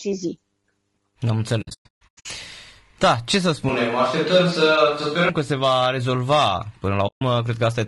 decizii. Am înțeles. Da, ce să spunem, așteptăm să, să sperăm că se va rezolva până la urmă, cred că asta e